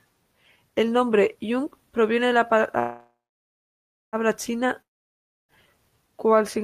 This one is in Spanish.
El nombre "jung" proviene la palabra china cuál